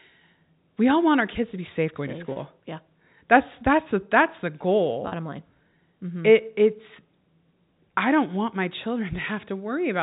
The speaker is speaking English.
we all want our kids to be safe going safe. to school. Yeah. That's that's the that's the goal. Bottom line. Mm-hmm. It it's I don't want my children to have to worry about